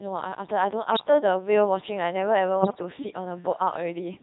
no ah after I don't after the whale watching I never ever want to sit on a boat out already